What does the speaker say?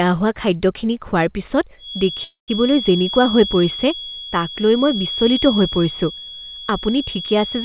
বেয়া হোৱা খাদ্যখিনি খোৱাৰ পিছত দেখিবলৈ যেনেকুৱা হৈ পৰিছে তাক লৈ মই বিচলিত হৈ পৰিছোঁ। আপুনি ঠিকে আছে যেন মোৰ লগা